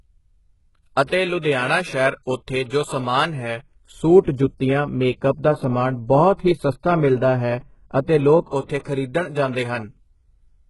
ਅਤੇ ਲੁਧਿਆਣਾ ਸ਼ਹਿਰ ਉੱਥੇ ਜੋ ਸਮਾਨ ਹੈ ਸੂਟ ਜੁੱਤੀਆਂ ਮੇਕਅਪ ਦਾ ਸਮਾਨ ਬਹੁਤ ਹੀ ਸਸਤਾ ਮਿਲਦਾ ਹੈ ਅਤੇ ਲੋਕ ਉੱਥੇ ਖਰੀਦਣ ਜਾਂਦੇ ਹਨ।